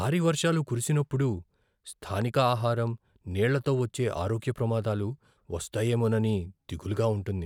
భారీ వర్షాలు కురిసినప్పుడు స్థానిక ఆహారం, నీళ్ళతో వచ్చే ఆరోగ్య ప్రమాదాలు వస్తాయేమోనని దిగులుగా ఉంటుంది.